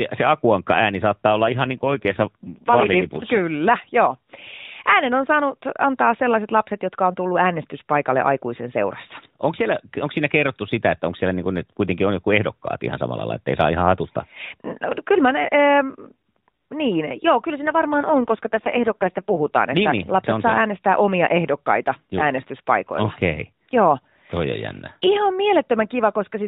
se Akuankka ääni saattaa olla ihan niin kuin oikeassa vaalilipussa. Kyllä, joo. Äänen on saanut antaa sellaiset lapset, jotka on tullut äänestyspaikalle aikuisen seurassa. Onko, siellä, onko siinä kerrottu sitä, että onko siellä niin kuin, kuitenkin on joku ehdokkaat ihan samalla lailla, että ei saa ihan hatusta? No, kyllä mä ne, äh, niin, joo, kyllä siinä varmaan on, koska tässä ehdokkaista puhutaan, että niin, niin, lapset saa se. äänestää omia ehdokkaita Just. äänestyspaikoilla. Okei. Okay. Joo. Toi on jännä. Ihan mielettömän kiva, koska siis